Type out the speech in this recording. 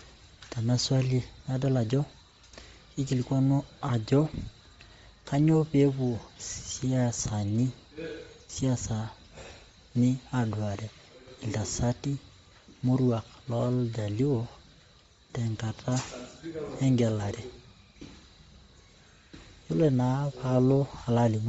tena swali, kadol ajo kikilikuanu ajo kainyoo peepuo isasani isasanu aduare iltasati muruak loo ijaluo tenkata egalare. Iyiolo naa palo alimuena